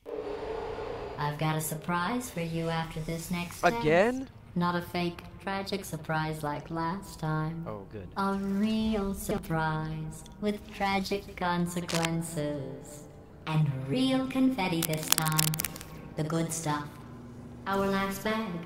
I've got a surprise for you after this next Again? Test. Not a fake, tragic surprise like last time. Oh, good. A real surprise with tragic consequences. And real confetti this time. The good stuff. Our last bag.